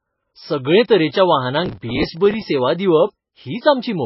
सगळें तरेच्या वाहनांक बेस बरी सेवा दिवप हीच आमची मोख.